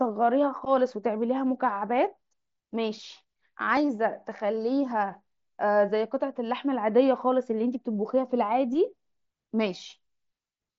تصغريها خالص وتعمليها مكعبات ماشي عايزة تخليها آه زي قطعة اللحم العادية خالص اللي انت بتطبخيها في العادي ماشي